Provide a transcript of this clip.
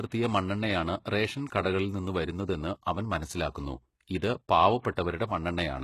കലർത്തിയ മണ്ണെണ്ണയാണ് റേഷൻ കടകളിൽ നിന്നു വരുന്നതെന്ന് അവൻ മനസ്സിലാക്കുന്നു, 'ഇത് പാവപ്പെട്ടവരുടെ മണ്ണെണ്ണയാണ്'.